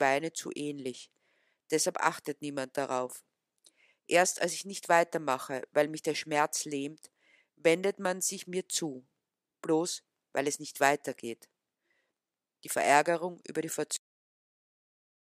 Schweine zu ähnlich. Deshalb achtet niemand darauf. Erst als ich nicht weitermache, weil mich der Schmerz lähmt, wendet man sich mir zu, bloß weil es nicht weitergeht. Die Verärgerung über die Verzögerung,